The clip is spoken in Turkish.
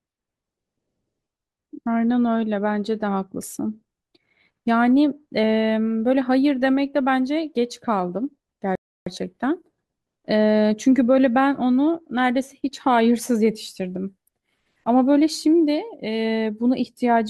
Aynen öyle bence de haklısın. Yani e, böyle hayır demekte bence geç kaldım gerçekten. E, çünkü böyle ben onu neredeyse hiç hayırsız yetiştirdim. Ama böyle şimdi e, buna ihtiyacım